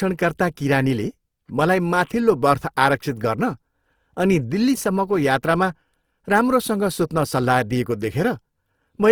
आरक्षणकर्ता किरानीले मलाई माथिल्लो बर्थ आरक्षित गर्न अनि दिल्लीसम्मको यात्रामा राम्रोसँग सुत्न सल्लाह दिएको देखेर